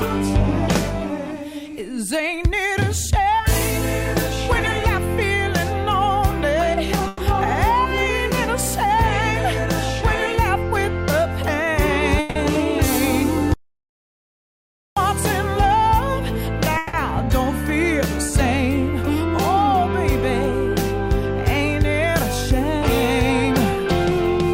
could say is ain't it?